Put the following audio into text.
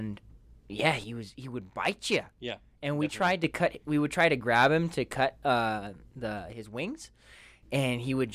yeah, he was he would bite you. Yeah. And we definitely. tried to cut. We would try to grab him to cut uh, the his wings, and he would